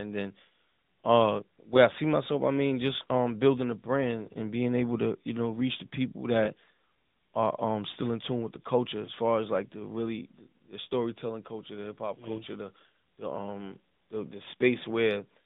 and then uh where I see myself, I mean, just um building a brand and being able to, you know, reach the people that are um still in tune with the culture as far as like the really the storytelling culture, the hip hop mm-hmm. culture, the the um the, the space where